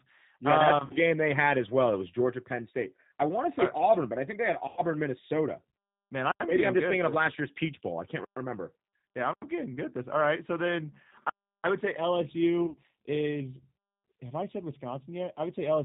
Yeah, that's um, game they had as well. It was Georgia Penn State. I want to say uh, Auburn, but I think they had Auburn Minnesota. Man, I'm maybe I'm just thinking this. of last year's Peach Bowl. I can't remember. Yeah, I'm getting good at this. All right, so then I would say LSU is. Have I said Wisconsin yet? I would say LSU is probably